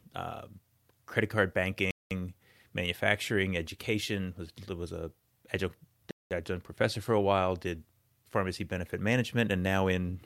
uh, credit card banking, manufacturing, education. Was was a adjunct, adjunct professor for a while. Did pharmacy benefit management, and now in